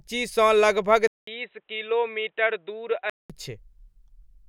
पोलाचीसँ लगभग तीस किलोमीटर दूर अछि।